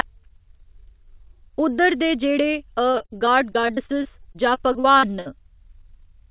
उद्धर दे जेह्ड़े अऽ गाड गाड्डैसिज या भगवान न।